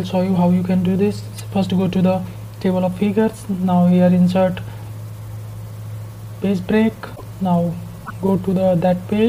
show you how you can do this first go to the table of figures now here insert page break now go to the that page